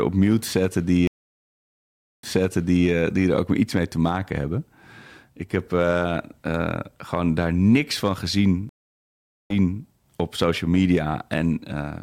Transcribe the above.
op mute zetten die, uh, die er ook iets mee te maken hebben. Ik heb gewoon daar niks van gezien op social media. En